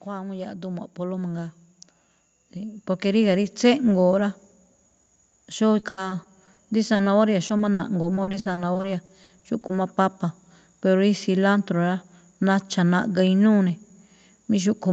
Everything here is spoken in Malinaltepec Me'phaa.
ma̱khuáa awúun yaꞌduun mo̱ꞌpholóꞌ mangaa, porque réga̱ rí tséngo̱o̱ rá, xóo ikhaa, rí zanahoria xóó máꞌ na̱ꞌngo̱o̱ má wáa rí zanahoria, xúꞌkho̱ má papa, pero rí cilantro rá, nacha̱ naꞌga inúu̱ ne̱, mí xúꞌkho̱